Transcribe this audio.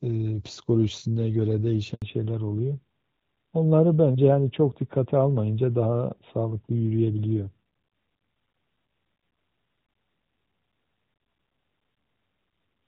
e, psikolojisine göre değişen şeyler oluyor. Onları bence yani çok dikkate almayınca daha sağlıklı yürüyebiliyor.